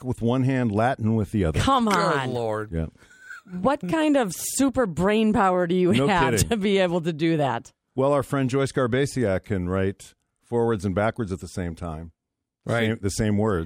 with one hand, Latin with the other. Come on. Good Lord. Yeah what mm. kind of super brain power do you no have kidding. to be able to do that? Well, our friend Joyce Garbasiak can write forwards and backwards at the same time. Right. Same, the same words.